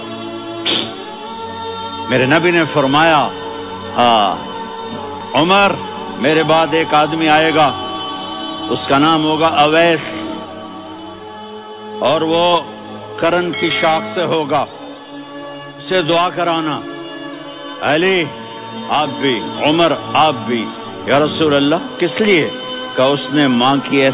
मेरे नबी ने फरमाया हा उमर मेरे बाद एक आदमी आएगा उसका नाम होगा अवैस और वो करण की शाख से होगा उसे दुआ कराना अली आप भी उमर आप भी या रसूल अल्लाह किस लिए का उसने माँ की